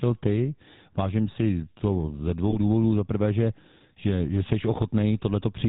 šel ty, vážím si to ze dvou důvodů. Za prvé, že, že, že jsi ochotný tohleto